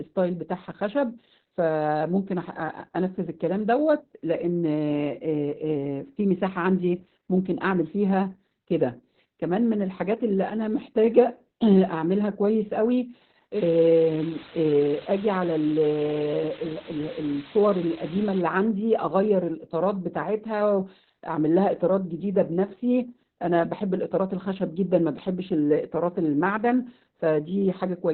الستايل بتاعها خشب فممكن أح- أ- أنفذ الكلام دوت لأن آه، آه، آه، في مساحة عندي ممكن أعمل فيها كده كمان من الحاجات اللي أنا محتاجة أعملها كويس قوي آه، اجي على ال- ال- ال- الصور القديمه اللي عندي اغير الاطارات بتاعتها اعمل لها اطارات جديده بنفسي انا بحب الاطارات الخشب جدا ما بحبش الاطارات المعدن فدي حاجه